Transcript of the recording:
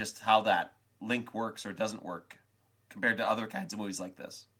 just how that link works or doesn't work compared to other kinds of movies like this.